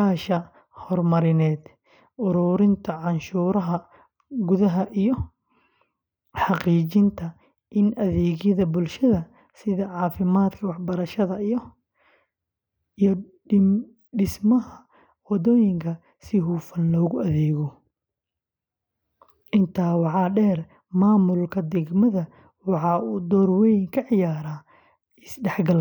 horumarineed, ururinta canshuuraha gudaha, iyo xaqiijinta in adeegyada bulshada sida caafimaadka, waxbarashada, iyo dhismaha wadooyinka si hufan loogu adeego. Intaa waxaa dheer, maamulka degmada waxa uu door weyn ka ciyaaraa isdhexgalka.